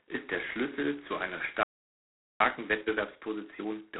ist der Schlüssel zu einer starken Wettbewerbsposition der